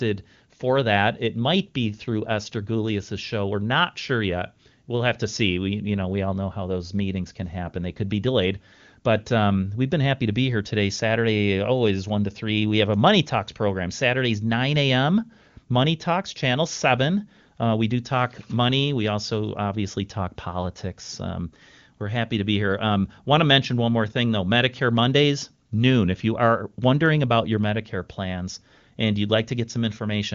for that, it might be through Esther Goulias' show. We're not sure yet. We'll have to see. We, you know, we all know how those meetings can happen. They could be delayed. But um, we've been happy to be here today. Saturday always one to three. We have a Money Talks program. Saturdays 9 a.m. Money Talks Channel Seven. Uh, we do talk money. We also obviously talk politics. Um, we're happy to be here. Um, Want to mention one more thing though Medicare Mondays, noon. If you are wondering about your Medicare plans and you'd like to get some information,